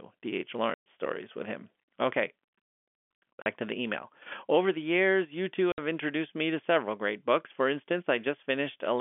DH Lawrence stories with him. Okay. Back to the email. Over the years, you two have introduced me to several great books. For instance, I just finished